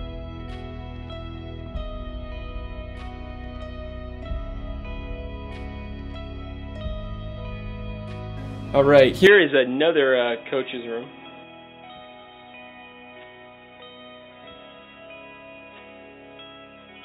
Alright, here is another uh, coach's room.